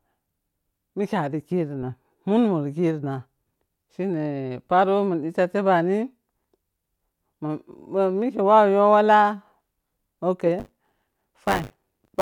mike arikiri nan mun muri kirina shine paro whe mun ɗiti tebani ma mamike wa yowala ok gine,